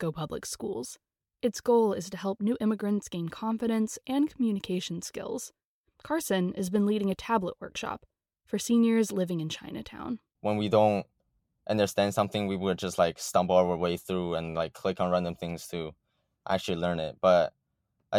public schools. Its goal is to help new immigrants gain confidence and communication skills. Carson has been leading a tablet workshop for seniors living in Chinatown. When we don't understand something, we would just like stumble our way through and like click on random things to actually learn it. But I